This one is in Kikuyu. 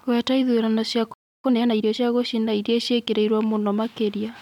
Gweta ĩthũrano cĩa kũneana ĩrĩo cĩa gĩchĩna ĩrĩa cĩĩkĩrĩĩrwo mũno makĩrĩa